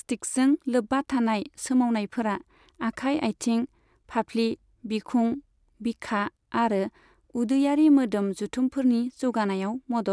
जिमनास्टिक्सजों लोब्बा थानाय सोमावनायफोरा आखाइ, आथिं, फाफ्लि, बिखुं, बिखा आरो उदैयारि मोदोम जुथुमफोरनि जौगानायाव मदद